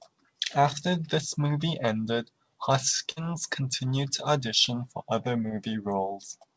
After this movie ended, Hoskins continued to audition for other movie roles.